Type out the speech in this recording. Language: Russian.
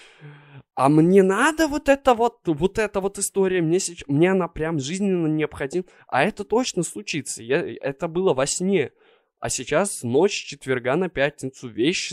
а мне надо вот это вот, вот эта вот история, мне, сейчас, мне она прям жизненно необходима, а это точно случится, я, это было во сне, а сейчас ночь четверга на пятницу, вещи,